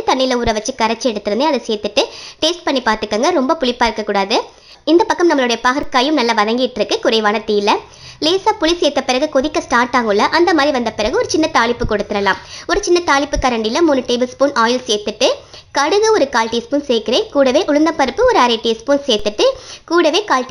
தண்ணியில் ஊற வச்சு கரைச்சி எடுத்துருந்தேன் அதை சேர்த்துட்டு டேஸ்ட் பண்ணி பார்த்துக்கோங்க ரொம்ப புளிப்பாக இருக்கக்கூடாது இந்த பக்கம் நம்மளுடைய பகற்காயும் நல்லா வதங்கிட்டு இருக்கு குறைவான தீயில் லேசாக புளி சேர்த்த பிறகு கொதிக்க ஸ்டார்ட் ஆகும்ல அந்த மாதிரி வந்த பிறகு ஒரு சின்ன தாளிப்பு கொடுத்துடலாம் ஒரு சின்ன தாளிப்பு கரண்டியில் மூணு டேபிள் ஸ்பூன் ஆயில் சேர்த்துட்டு கடுகு ஒரு கால் டீஸ்பூன் சேர்க்கிறேன் கூடவே உளுந்தப்பருப்பு ஒரு அரை டீஸ்பூன் சேர்த்துட்டு கூடவே கால்